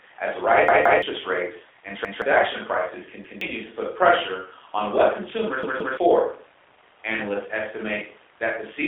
as rising interest rates and transaction prices continue to put pressure on what consumers can afford. Analysts estimate that the